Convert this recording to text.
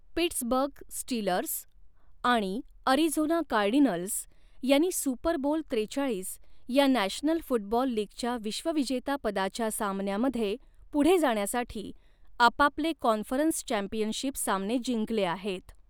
Pittsburgh Steelers आणि Arizona Cardinals यांनी Super Bowl त्रेचाळीस या नॅशनल फुटबॉल लीगच्या विश्वविजेतापदाच्या सामन्यामध्ये पुढे जाण्यासाठी आपापले कॉन्फरन्स चॅम्पियनशिप सामने जिंकले आहेत.